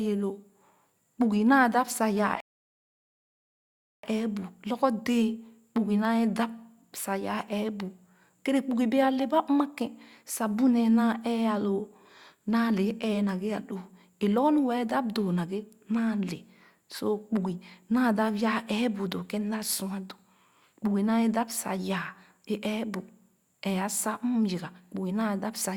ye loo kpugi naa dap sa yaa ɛɛbu lorgor dɛe kpugi naa dap sa ya ɛɛbu lorgor dɛɛ kpugi naa dap sa yaa ɛɛbu kerɛ kpugi bee a le ba sa m ma kèn sa bu nee naa ɛɛ a loo naa le ee ɛɛ naghe a loo ee lorgor nu wɛɛ dap doo nag he naa le so kpugi naa dap yaa ɛɛbu doo kèn m da sua doo kpugi naa ee dap yaa ee ɛɛbu ɛɛ a saan m yiga kpugi n aa dap sa